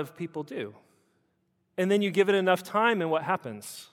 of people do. And then you give it enough time, and what happens?